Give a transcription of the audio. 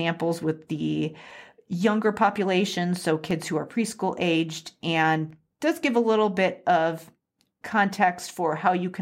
examples with the younger population, so kids who are preschool aged, and does give a little bit of context for how you can